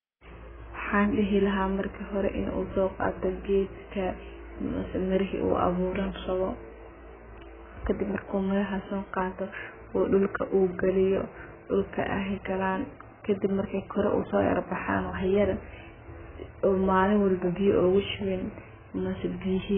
Waxan dihi laha marki hore in u sogaato geedka mise marihii uu aburaan rawo kadib marka mirahas sogato uu dulka uu galiyo dulka ay galaan kadib marka kore ay ufarabaxan wax yaar sidhi oo malin walba biyo an kushuwiin maasa biyihiis